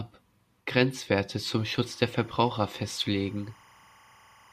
ab, Grenzwerte zum Schutz der Verbraucher festzulegen?